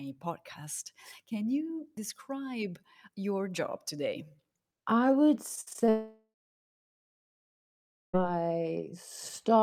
podcast. Can you describe your job today? I would say I start